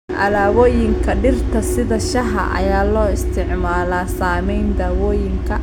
Alaabooyinka dhirta sida shaaha ayaa loo isticmaalaa samaynta dawooyinka